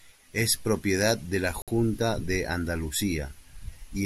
Es propiedad de la Junta de Andalucía y